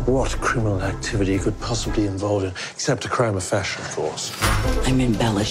What criminal activity could possibly involve it, except a crime of fashion, of course? I'm embellishing